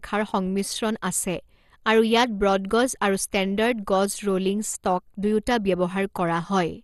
ৰেখাৰ সংমিশ্ৰণ আছে আৰু ইয়াত ব্ৰডগজ আৰু ষ্টেণ্ডাৰ্ড গজ ৰোলিং ষ্টক দুয়োটা ব্যৱহাৰ কৰা হয়।